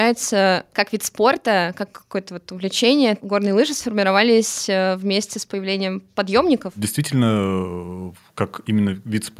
Получается, как вид спорта, как какое-то вот увлечение, горные лыжи сформировались э, вместе с появлением подъемников? Действительно, как именно вид